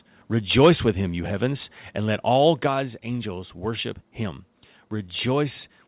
Rejoice with him, you heavens, and let all God's angels worship him. Rejoice